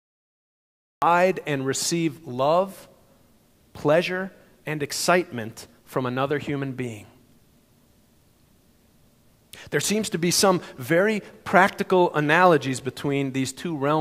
reciprocally provide and receive love, pleasure, and excitement from another human being. There seems to be some very practical analogies between these two realms